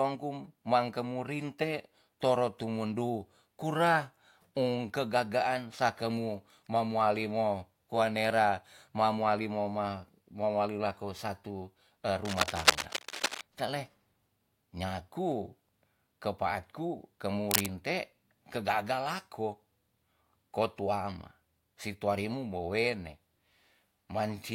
ku mangke mo rinte toro tu mundu tura kegagaan sake mu ma muali mo kua nera mamuali- moma- mamuali lako satu rumah tangga. nyaku ke paat ku kemu rinte ke gaga lako ko tuama si tuari mu wowene. manci